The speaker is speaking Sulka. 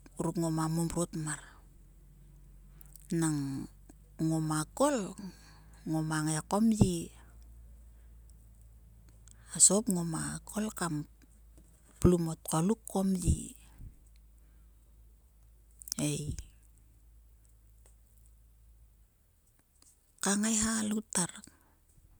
ruk ngoma momrat pmar. Nang ngoma kol ngoma ngai ko mye. A sop ngoma kol kam plum o tgoluk ko mye ei ka ngai ha a loutar